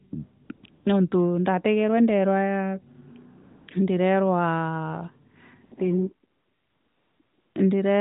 niûntû ndaregerwa ndarwaa ndireirwa ndireirwa